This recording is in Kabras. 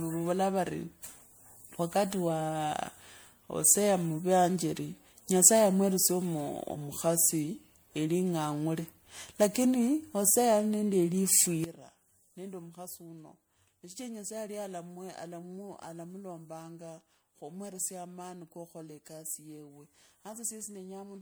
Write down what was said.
vavolanga vari wakati wa hosea muvanjeri nyasaye yamweresya mukhasi.